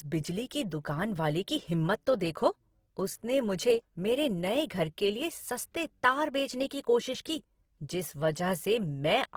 बिजली की दुकान वाले की हिम्मत तो देखो! उसने मुझे मेरे नए घर के लिए सस्ते तार बेचने की कोशिश की जिस वजह से मैं